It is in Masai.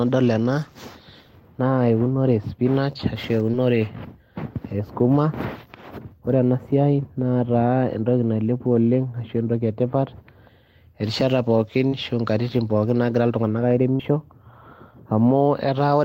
tenadol ena naa eunore e spinach ashu eunore e skuma, kore ena siai netaa entoki nailepua oleng' ashu entoki e tipat erishata pookin ashu nkatitin pookin naagira iltung'anak airemisho amu etaa